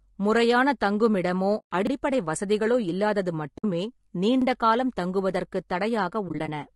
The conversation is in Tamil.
முறையான தங்குமிடமோ அடிப்படை வசதிகளோ இல்லாதது மட்டுமே நீண்ட காலம் தங்குவதற்குத் தடையாக உள்ளன.